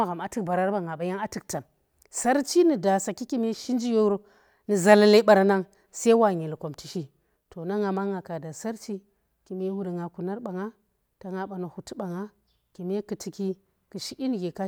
magham tuk barar ba nga ba yang aa tuk tan, sarchi nu dosa ki kume shi nji yoro na zalale bara nang sai wa nyali kam tushi, to nan nga kunar ba nga ta nga ba nu khuti ba nga kume ku tuki ku dyi nu ge ka